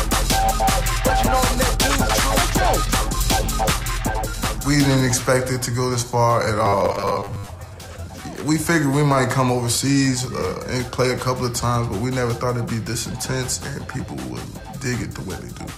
We didn't expect it to go this far at all. Uh, we figured we might come overseas uh, and play a couple of times, but we never thought it'd be this intense and people would dig it the way they do.